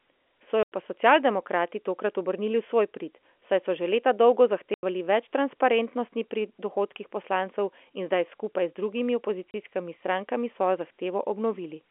So pa socialdemokrati tokrat obrnili v svoj prid, saj so že leta dolgo zahtevali več transparentnosti pri dohodkih poslancev in zdaj skupaj z drugimi opozicijskimi strankami svojo zahtevo obnovili.